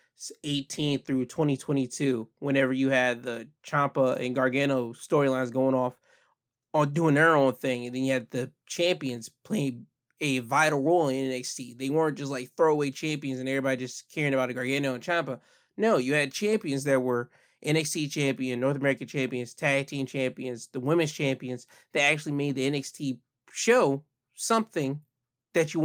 2018 through 2022, whenever you had the Ciampa and Gargano storylines going off on doing their own thing, and then you had the champions playing a vital role in NXT. They weren't just like throwaway champions and everybody just caring about Gargano and Ciampa. No, you had champions that were NXT champion, North American champions, tag team champions, the women's champions that actually made the NXT show something that you